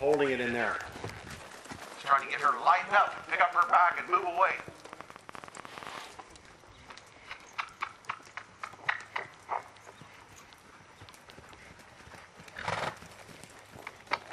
holding it in there. Just trying to get her lightened up, pick up her back and move away.